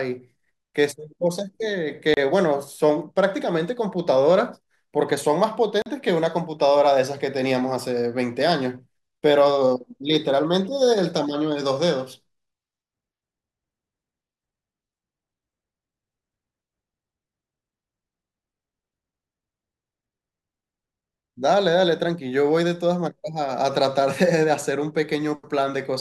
que son cosas que, que, bueno, son prácticamente computadoras, porque son más potentes que una computadora de esas que teníamos hace 20 años, pero literalmente del tamaño de dos dedos. Dale, dale, tranqui. Yo voy de todas maneras a, a tratar de de hacer un pequeño plan de cosas